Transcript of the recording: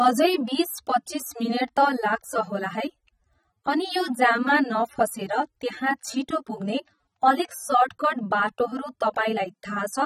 अझै बिस पच्चिस मिनट त लाग्छ होला है, अनि यो जाममा नफसेर त्यहाँ छिटो पुग्ने अलिक सर्टकर्ट बाटोहरू तपाईँलाई थाहा छ?